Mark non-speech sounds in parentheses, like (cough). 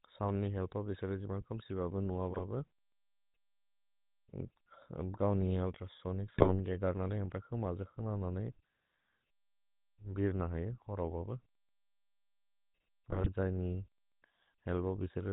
Sound नि हेल्पौ बिसेर जिबन्गम् सिब ब नुअ ब ब। (hesitation) गौ नि (hesitation) उल्त्रसोनिच् सोउन्द् एकर् न ने उन्कै खु मज खु न नने बिर् न है, होरौ (hesitation) ब ब। अगर् जै नि हेल्पौ बिसेर